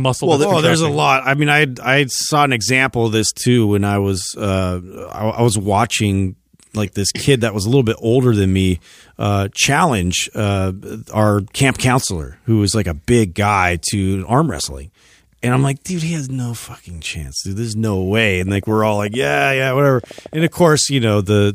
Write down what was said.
muscle. Well, oh, there's a lot. I mean, I I saw an example of this too when I was uh, I, I was watching like this kid that was a little bit older than me uh, challenge uh, our camp counselor who was like a big guy to arm wrestling and I'm like, dude, he has no fucking chance, dude. There's no way. And like, we're all like, yeah, yeah, whatever. And of course, you know, the